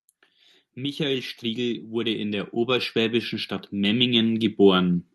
Michael Strigel wurde in der oberschwäbischen Stadt Memmingen geboren.